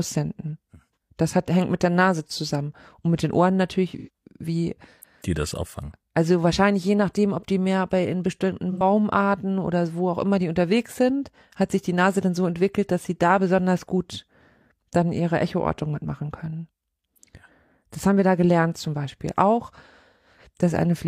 aussenden. Das hat, hängt mit der Nase zusammen und mit den Ohren natürlich, wie die das auffangen. Also wahrscheinlich je nachdem, ob die mehr bei in bestimmten Baumarten oder wo auch immer die unterwegs sind, hat sich die Nase dann so entwickelt, dass sie da besonders gut dann ihre Echoortung mitmachen können. Das haben wir da gelernt zum Beispiel. Auch, dass eine